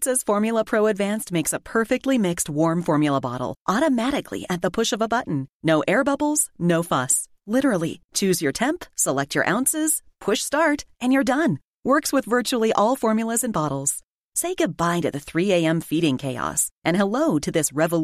Brezza's Formula Pro Advanced makes a perfectly mixed warm formula bottle automatically at the push of a button. No air bubbles, no fuss. Literally, choose your temp, select your ounces, push start, and you're done. Works with virtually all formulas and bottles. Say goodbye to the 3 a.m. feeding chaos and hello to this